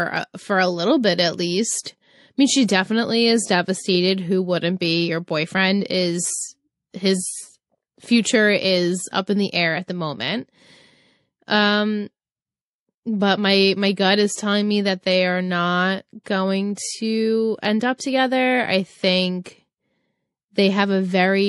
uh, for a little bit at least. I mean, she definitely is devastated. Who wouldn't be? Your boyfriend is his future is up in the air at the moment. Um, but my my gut is telling me that they are not going to end up together. I think they have a very